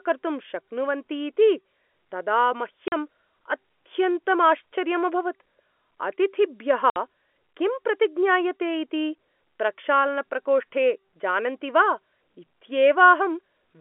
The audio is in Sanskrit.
कर्तुं शक्नुवन्ति इति तदा मह्यम् अत्यन्तं आश्चर्यम् अभवत्, अतिथिभ्यः किं प्रतिज्ञायते इति प्रक्षालनप्रकोष्ठे जानन्ति वा इत्येव अहं